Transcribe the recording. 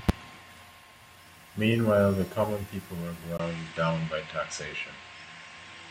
Meanwhile, the common people were ground down by taxation.